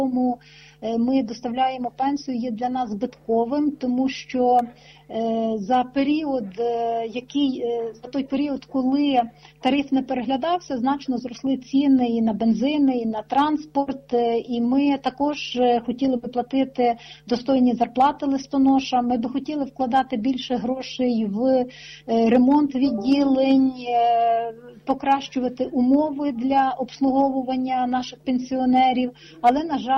якому Е, ми доставляємо пенсію, є для нас збитковим, тому що е, за період, е, який за той період, коли тариф не переглядався, значно зросли ціни і на бензини, і на транспорт. І ми також хотіли би платити достойні зарплати листоношам, Ми би хотіли вкладати більше грошей в ремонт відділень, покращувати умови для обслуговування наших пенсіонерів. Але на